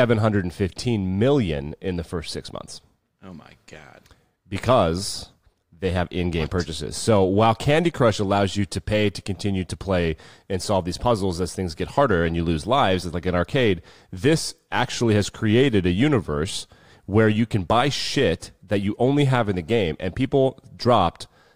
715 million in the first six months. Oh my god! Because they have in-game what? purchases. So while Candy Crush allows you to pay to continue to play and solve these puzzles as things get harder and you lose lives, it's like an arcade. This actually has created a universe where you can buy shit that you only have in the game, and people dropped